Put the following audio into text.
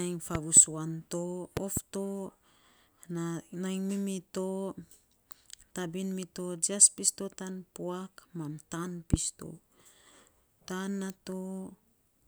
favusuan to, of to nai mimi to tabin mito, jias pis to tan puak mam taan pis to, taan na,